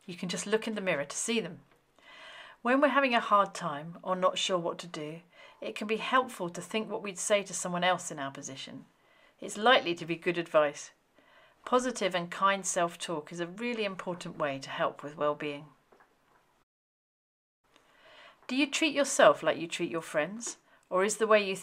You can just look in the mirror to see them. When we're having a hard time or not sure what to do, it can be helpful to think what we'd say to someone else in our position. It's likely to be good advice. Positive and kind self talk is a really important way to help with well being. Do you treat yourself like you treat your friends? Or is the way you